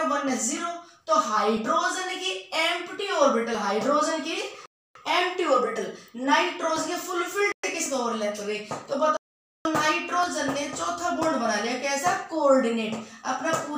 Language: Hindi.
वन एस जीरो तो हाइड्रोजन की एम्प्टी ऑर्बिटल हाइड्रोजन की एम्प्टी ऑर्बिटल नाइट्रोज के फुलफिल्ड किस और लेते हुए तो बताओ नाइट्रोजन ने चौथा बॉन्ड बना लिया कैसा कोऑर्डिनेट अपना पूरा